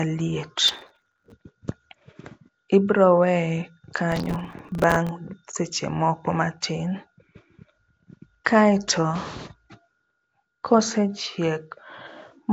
maliet, ibroweye kanyo bang' seche moko matin, kaeto kosechiek